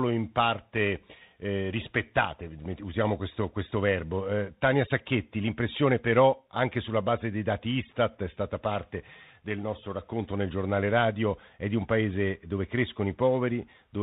in parte eh, rispettate, usiamo questo, questo verbo. Eh, Tania Sacchetti, l'impressione però, anche sulla base dei dati Istat, è stata parte del nostro racconto nel giornale radio è di un paese dove crescono i poveri, dove